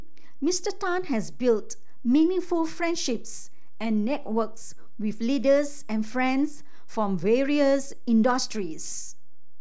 Mr Tan has built meaningful friendships and networks with leaders and friends from various industries